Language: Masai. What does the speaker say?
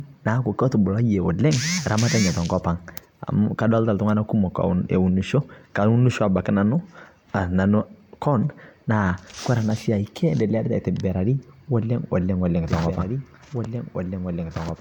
naaku ketubulayie oleng' ramat enyee tenkopang' amu kadolitaa ltung'ana kumoo eunishoo kaunishoo abakii nanuu aa nanuu koon naa kore anaa siai keedelearitaa aitibirarii oleng' oleng' tenkopang'.